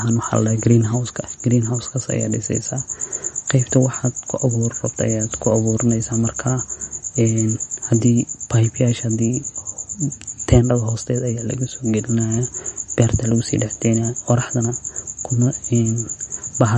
dahan mxa la daha green house hoos ka ayaa dhiseysa qeybta waxaad ku abuurayaan ku abuuraneysa markaa een hadii neyb yasha hadi tendatha hosteda aya laga soo gelinayaa berta lugu si dahdeynaya qoraxda nah